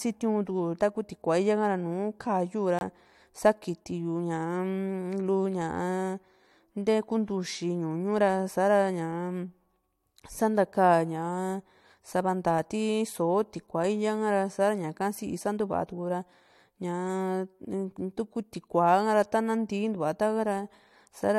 sitiutuku taku tikua íya ka´ra nu kaa´yu ra sakitiyu luu ñaa nte ku ntuxi ñuñu ra sa´ra ñaa santaka ña sava ntaa ti soo tikia íya ka´ra sa´ra ñaka sii sa ntuva´a tura ñaa tuku tikuara ta nantii ntua ta´ra sa´ra